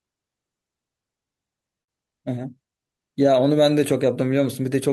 Aha. Ya onu ben de çok yaptım biliyor musun? Bir de çok